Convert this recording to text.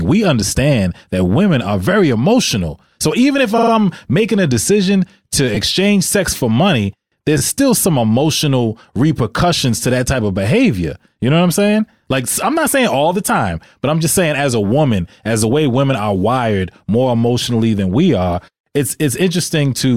we understand that women are very emotional. So even if I'm making a decision to exchange sex for money, there's still some emotional repercussions to that type of behavior. You know what I'm saying? Like, I'm not saying all the time, but I'm just saying as a woman, as the way women are wired more emotionally than we are, it's it's interesting to